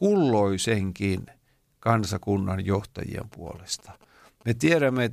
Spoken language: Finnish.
kulloisenkin kansakunnan johtajien puolesta. Me tiedämme,